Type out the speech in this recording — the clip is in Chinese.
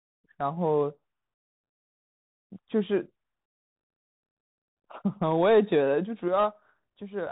然后。就是嗯，我也觉得，就主要就是，